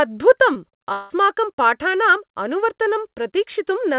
तदद्भुतम्! अस्माकं पाठानाम् अनुवर्तनं प्रतीक्षितुं न